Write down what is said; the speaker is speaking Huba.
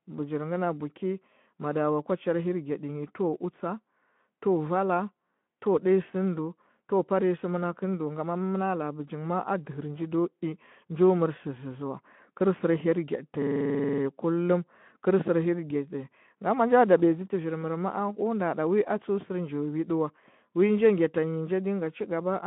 ɓɚgir ngɚ na buki madawa kwa char hyigyadi ny tɚwa utsɚ tɚ wa vala tɚwa day sɚ nɚ ndɚ tɚwa par nyi sɚ manakɚ nyama ma mɚna la. a ɓgi ngɚ ma. a a nji ndo mɚr sɚ zɚ zɚ wa kɚl nda hirgyaɗi ngama ma ja dabiya dȝe tɚ vir mɚr ma’a o nda wi tsuɚ sɚr njo widtu wa wi ja gya la nyi ja ɗnga ci gaba